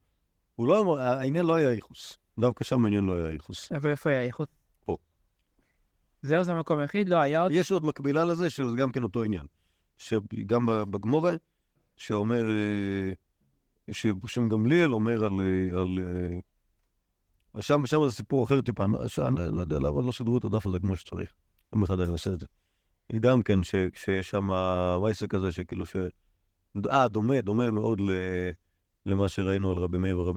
הוא לא אמר, העניין לא היה ייחוס. דווקא שם העניין לא היה ייחוס. אבל איפה היה ייחוס? פה. זהו, זה המקום היחיד, לא היה עוד... יש עוד מקבילה לזה, שזה גם כן אותו עניין. שגם בגמורה, שאומר, אה, שבשם גמליאל אומר על... אה, על אה, שם, שם זה סיפור אחר טיפה, אני לא, לא יודע למה לא סידרו את הדף הזה כמו שצריך. יום אחד אני עושה את זה. גם כן, שיש שם וייסק כזה, שכאילו ש... אה, דומה, דומה מאוד ל... למה שראינו על רבי מאיר ורבי